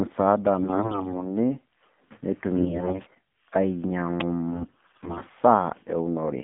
musaada nang'amuni neitumiyai ainy'ang'u masaa eunore